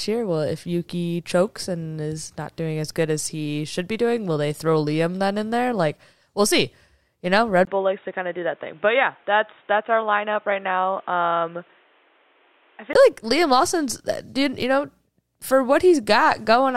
year. Well, if Yuki chokes and is not doing as good as he should be doing, will they throw Liam then in there? Like, we'll see. You know, Red Bull likes to kind of do that thing. But yeah, that's that's our lineup right now. Um I feel like Liam Lawson's uh, dude, you know, for what he's got going